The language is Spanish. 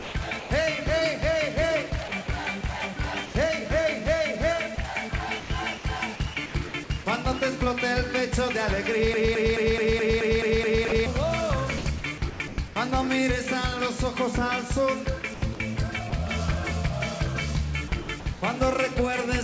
explote el pecho de alegría. Cuando mires a los ojos al sur. Cuando recuerdes